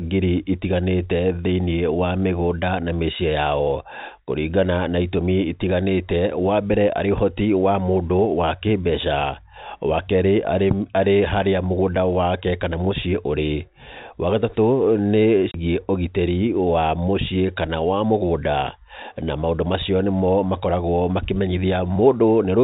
ngiri itiganĩte thĩiniĩ wa mĩgũnda na mĩciĩ yao. Kũringana na itũmi itiganĩte, wa mbere arĩ ũhoti wa mũndũ wa kĩmbeca. Wa keerĩ arĩ arĩ harĩa mũgũnda wake kana mũciĩ ũrĩ. Wa gatatũ nĩ ciĩgiĩ ũgitĩri wa mũciĩ kana wa mũgũnda. Na maũndũ macio nĩmo makoragwo makĩmenyithia mũndũ nĩ